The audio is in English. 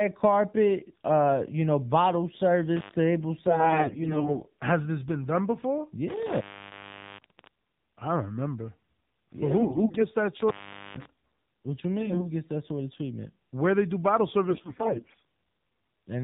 carpet, uh, you know, bottle service, table side, you know. Has this been done before? I don't remember. Yeah. Who who gets that What you mean? Who gets that sort of treatment? Where they do bottle service for fights? In